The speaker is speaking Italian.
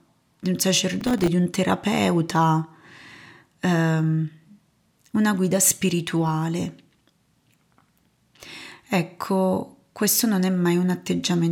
di un sacerdote, di un terapeuta, ehm, una guida spirituale. Ecco, questo non è mai un atteggiamento